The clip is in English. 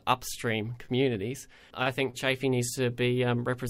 upstream communities. I think Chaffey needs to be um,